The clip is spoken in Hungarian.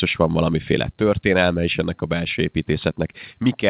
van valamiféle történelme is ennek a belső építészetnek. Mi kell